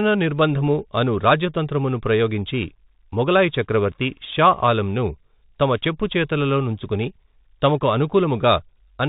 నిర్భందము అను రాజ్య తంత్రమును ప్రయోగించి మొగలాయి చక్రవర్తి షా ఆలంను తమ చెప్పుచేతలలో నుంచుకుని తమకు అనూకాలుముగ